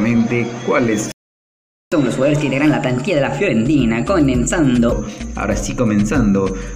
correctamente cuáles son los jugadores que integran la plantilla de la Fiorentina, comenzando, ahora sí comenzando,